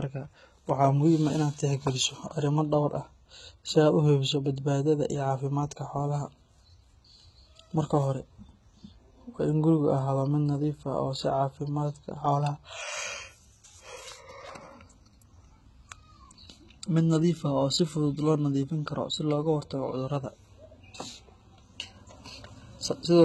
marka hore waan inuu ahaada mid nadiif ah oo ai fudud loo nadiifin Karo,